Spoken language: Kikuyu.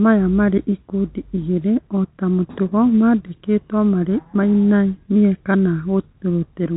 maya marĩ ikundi igĩrĩ, ota mũtugo mandikwagwo marĩ mainamie kana gũkurĩtrwo